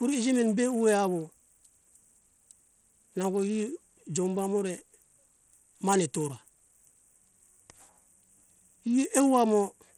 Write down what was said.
Puri jimem beuwe awo nango e jomba more mane tora e euwa mo